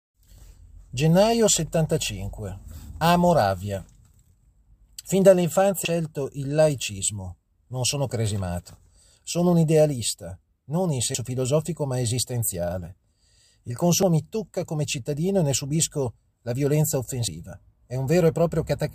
Gennaio 75. A Moravia. Fin dall'infanzia scelto il laicismo. Non sono cresimato. Sono un idealista, non in senso filosofico ma esistenziale. Il consumismo mi tocca come cittadino e ne subisco la violenza offensiva. È un vero e proprio cataclisma